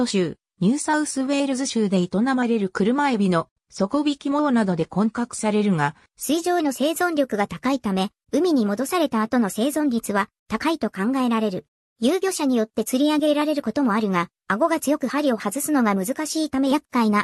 ド州、ニューサウスウェールズ州で営まれる車エビの底引き網などで混獲されるが、水上の生存力が高いため、海に戻された後の生存率は高いと考えられる。遊漁者によって釣り上げられることもあるが、顎が強く針を外すのが難しいため厄介な